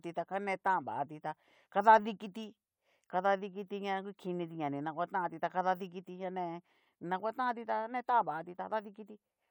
ta ka nea vatanti ta kadadikiti, kadadikiti ña kukiniti ña ni naguatanti ta kadadikiti ña ne ni naguatanti ta ne va tanti ta dadikiti